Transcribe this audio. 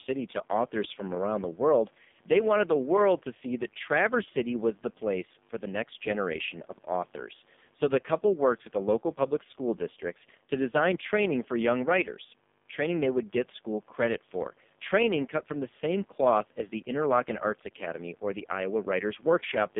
City to authors from around the world. They wanted the world to see that Traverse City was the place for the next generation of authors. So the couple worked with the local public school districts to design training for young writers. Training they would get school credit for. Training cut from the same cloth as the Interlochen Arts Academy or the Iowa Writers Workshop